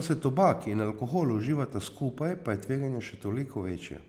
se tobak in alkohol uživata skupaj, pa je tveganje še toliko večje.